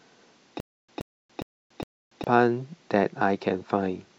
Uthapam that I can find